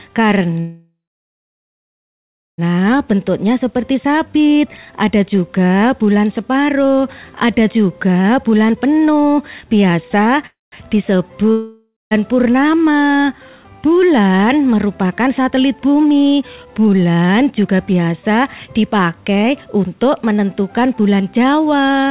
karena bentuknya seperti sabit. Ada juga bulan separuh, ada juga bulan penuh. Biasa disebut bulan purnama. Bulan merupakan satelit bumi. Bulan juga biasa dipakai untuk menentukan bulan Jawa.